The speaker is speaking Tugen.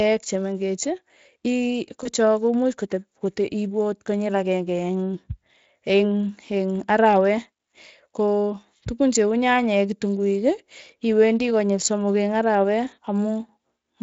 peek chemengech ii kocho komuch kotep kote iipu akot konyil akenge eng' eng' eng arawe, ko tukun che uu nyanyek, kitunguik, iwendi konyil somok eng' arawe, amu